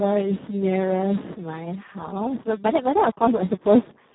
is nearest my house but but then but then of course I suppose